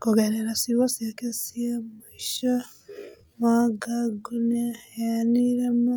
Kũgerera ciigo ciake cia mũico, Mwangangũnĩaheanire